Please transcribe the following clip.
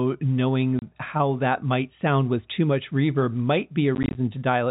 knowing how that might sound with too much reverb might be a reason to dial